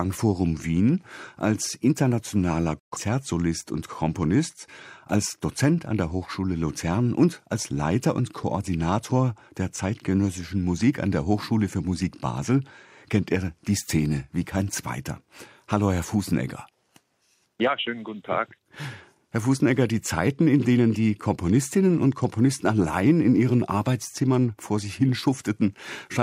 Klangforum Wien, als internationaler Konzertsolist und Komponist, als Dozent an der Hochschule Luzern und als Leiter und Koordinator der zeitgenössischen Musik an der Hochschule für Musik Basel kennt er die Szene wie kein zweiter. Hallo, Herr Fußenegger. Ja, schönen guten Tag. Herr Fußenegger, die Zeiten, in denen die Komponistinnen und Komponisten allein in ihren Arbeitszimmern vor sich hinschufteten,